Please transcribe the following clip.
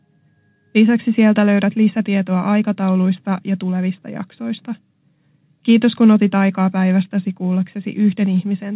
Lisäksi sieltä löydät lisätietoa aikatauluista ja tulevista jaksoista. Kiitos kun otit aikaa päivästäsi kuullaksesi yhden ihmisen